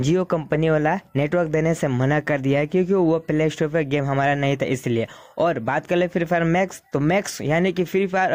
जियो company वाला network देने से मना कर दिया है क्योंकि वो प्ले स्टोर पर गेम हमारा नहीं था इसलिए और बात कर ले फ्री फायर मैक्स तो मैक्स यानी कि फ्री फायर